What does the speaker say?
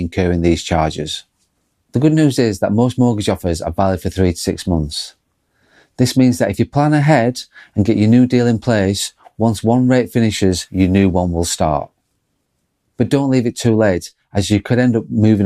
incurring these charges. The good news is that most mortgage offers are valid for three to six months. This means that if you plan ahead and get your new deal in place, once one rate finishes, your new one will start. But don't leave it too late, as you could end up moving